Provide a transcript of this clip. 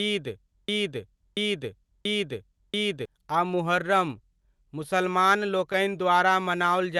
आ मुहर्रम मुसलमानलोकनि द्वारा मनाओल